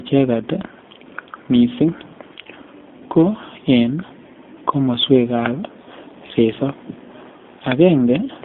icheget ii mising ko en komoswek ab resop agenge